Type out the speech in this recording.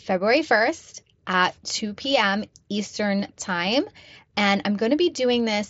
February 1st at 2 p.m. Eastern Time, and I'm going to be doing this